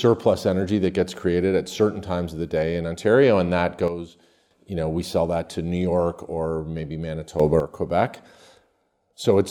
surplus energy that gets created at certain times of the day in Ontario, and that goes, you know, we sell that to New York or maybe Manitoba or Quebec. So, it's,